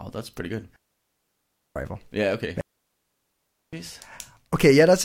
Oh, that's pretty good. arrival. Yeah, okay. Yeah, countries? Okay, yeah, that's